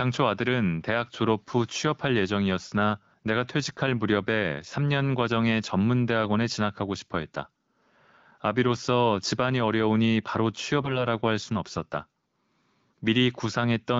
당초 아들은 대학 졸업 후 취업할 예정이었으나 내가 퇴직할 무렵에 3년 과정의 전문대학원에 진학하고 싶어 했다. 아비로서 집안이 어려우니 바로 취업을 하라고 할 순 없었다. 미리 구상했던